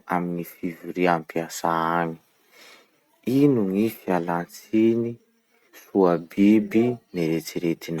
amy gny fivoria ampiasà agny. Ino gny fialantsiny soa biby neritsiretinao?